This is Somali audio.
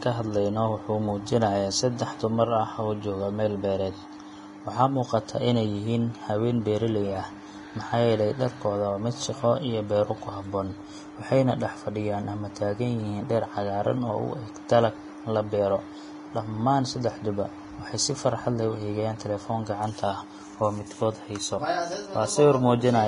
ka hadlayno wuxuu muujinayaa saddex dumar ah oo jooga meel beereed. Waxaa muuqata inay yihiin haween beeraley ah, maxaa yeelay dharkooda waa mid shaqo iyo beero ku habboon, waxayna dhex fadhiyaan ama taagan yihiin dhir cagaaran oo u eg dalag la beero. Dhammaan saddexduba waxay si farxad leh u eegayaan taleefan gacanta ah oo midkood hayso. Waa sawir muujinaya